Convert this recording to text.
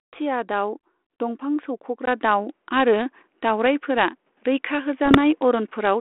थिया दाउ, दंफां सौख'ग्रा दाउ आरो दावरायफोरा रैखा होजानाय अरनफोराव